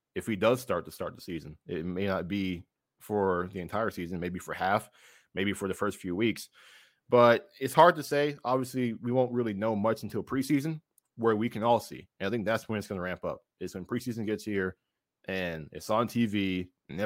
If he does start to start the season, it may not be for the entire season, maybe for half, maybe for the first few weeks. But it's hard to say. Obviously, we won't really know much until preseason, where we can all see. And I think that's when it's going to ramp up. It's when preseason gets here and it's on TV and